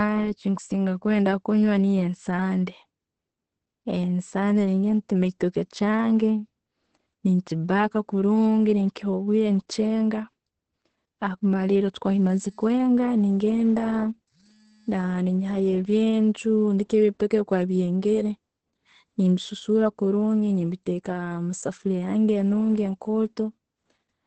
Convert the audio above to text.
ekyenkusinga kwenda kunywa niiyo nsande. Esande nengenda nentumya ekitoo kyange, nenkibaaka kurungi, ne nkiha obwire nekyenga hakumalira bwechukuba kimazire kwenga, ngenda ninyahayoebyenju rundi ki ebitooke bwebikuba byengere kurungi, nembisusula kurungi nembiteka omusefuliya yange enungienkooto